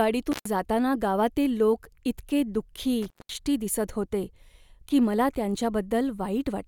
गाडीतून जाताना गावातील लोक इतके दुःखी कष्टी दिसत होते की मला त्यांच्याबद्दल वाईट